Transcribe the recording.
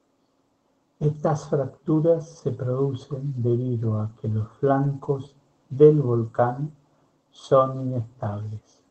Estas fracturas se producen debido a que los flancos del volcán son inestables.